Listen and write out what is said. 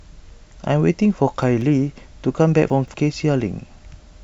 I am waiting for Kyler to come back from Cassia Link